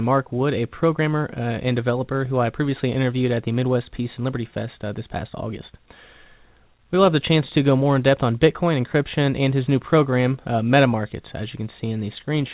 Marc Wood, a programmer uh, and developer who I previously interviewed at the Midwest Peace and Liberty Fest uh, this past August. We'll have the chance to go more in depth on Bitcoin encryption and his new program, uh, MetaMarket, as you can see in the screen